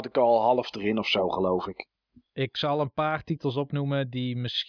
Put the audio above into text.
ik al half erin of zo, geloof ik. Ik zal een paar titels opnoemen die misschien